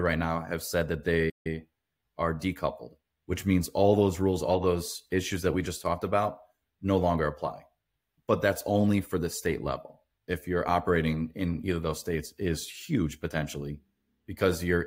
right now have said that they are decoupled, which means all those rules, all those issues that we just talked about no longer apply. But that's only for the state level if you're operating in either those states is huge potentially because you're